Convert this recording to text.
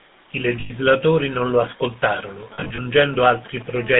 I legislatori non lo ascoltarono, aggiungendo altri progetti